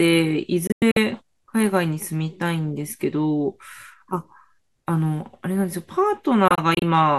て、いずれ海外に住みたいんですけど、あ、あの、あれなんですよ、パートナーが今、